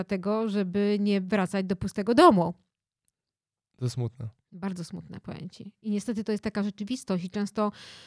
dlatego, żeby nie wracać do pustego domu. To smutne. Bardzo smutne pojęcie. I niestety to jest taka rzeczywistość i często